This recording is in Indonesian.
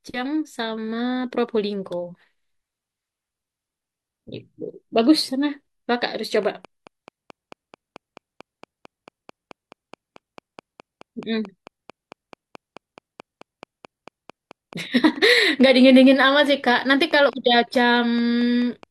sama Probolinggo. Gitu. Bagus sana. Kakak harus coba. Mm. Nggak dingin-dingin amat sih, Kak. Nanti kalau udah jam,